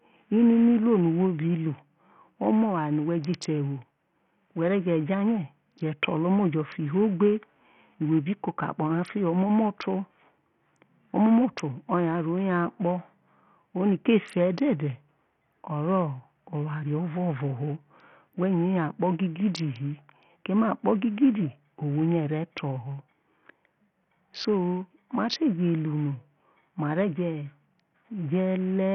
ino iruo no̱ we bi lu o̱mo̱ oware no̱ we̱ fi ye, je isukulu we̱ benya fi ero hi isukulu na keme isukulu na ho̱ ode̱ no thara no̱ whe̱ aro̱ emo gbe eya ra a ti ro yo omamo akpo̱ ri erere re je rie e te ze je to mai o̱se gbo̱ oni na ma je̱ e te̱ lu eme mare je̱ re erere uye mi no̱ mia wen so ere me̱ne ta kia evao esikpobi ino usuyoma uwomaha we̱ ya no̱ were hi lele awho esai nya yi vovo ekpele oware nọ a bi vovo na na ha keme ikpele eware na ibi fi awho ho ekpele akpo we vovo ho we nya we̱ wo̱ uresa ha nya lele o̱ edhere o̱ghene keme wo̱ te̱ nya lele edhere o̱ghe̱ne̱ we re wo eghale evao e̱si kpobi so wo̱ ke̱ no̱ ma no̱